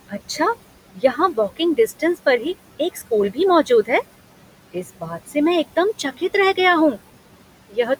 "अच्छा? यहाँ walking distance पर ही एक स्कूल भी मौजूद है? इस बात से मैं एकदम चकित रह गया हूँ। यह